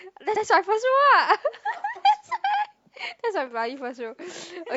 that's my first row lah that's my bloody first row